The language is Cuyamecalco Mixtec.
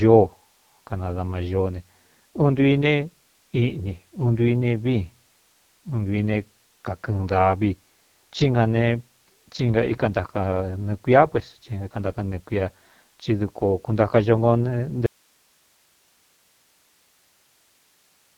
yoó kanadamayoó ne un ndui ine iꞌni un ntui ne viin ɨntui ne kakɨ̄ꞌɨn dāvi tsí nga netí na íkantaka nɨɨ̄ kuiá puest kantáká nɨɨ kuia ti duko dɨ kakɨꞌun